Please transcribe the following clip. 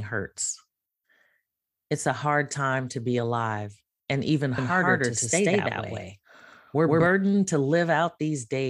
hurts. It's a hard time to be alive and even harder to stay that way. We're burdened to live out these